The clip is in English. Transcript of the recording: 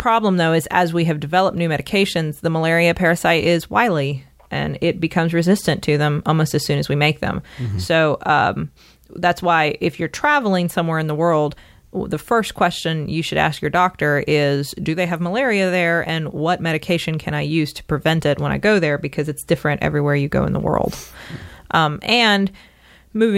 problem, though, is as we have developed new medications, the malaria parasite is wily and it becomes resistant to them almost as soon as we make them. Mm-hmm. So um, that's why if you're traveling somewhere in the world, the first question you should ask your doctor is do they have malaria there and what medication can I use to prevent it when I go there because it's different everywhere you go in the world. Um, and moving